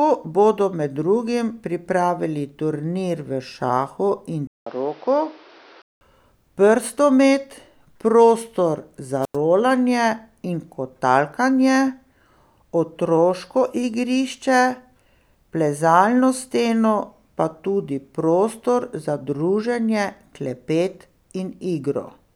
bodo med drugim pripravili turnir v šahu in taroku, prstomet, prostor za rolanje in kotalkanje, otroško igrišče, plezalno steno, pa tudi prostor za druženje, klepet in igro.